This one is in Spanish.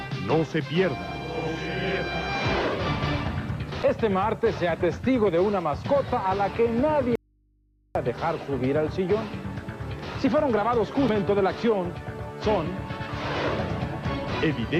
No se pierda. Este martes sea testigo de una mascota a la que nadie a dejar subir al sillón. Si fueron grabados justo momento de la acción, son... Evidencias,